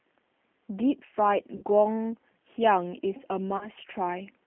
Deep Fried Ngoh Hiang is a must try